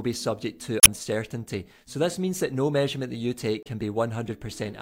be subject to uncertainty. So this means that no measurement that you take can be 100%